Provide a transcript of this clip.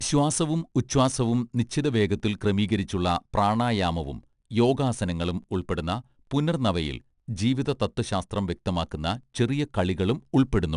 ശ്വാസവും ഉച്ഛ്വാസവും നിശ്ചിത വേഗത്തിൽ ക്രമീകരിച്ചുള്ള പ്രാണായാമവും യോഗാസനങ്ങളും ഉൾപ്പെടുന്ന പുനർനവയിൽ ജീവിത തത്വശാസ്ത്രം വ്യക്തമാക്കുന്ന ചെറിയ കളികളും ഉൾപ്പെടുന്നുണ്ട്